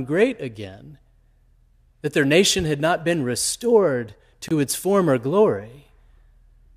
great again, that their nation had not been restored to its former glory.